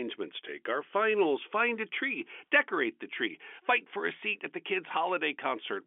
arrangements, take our finals, find a tree, decorate the tree, fight for a seat at the kids' holiday concert,